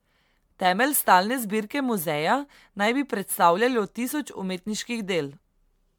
Temelj stalne zbirke muzeja naj bi predstavljalo tisoč umetniških del.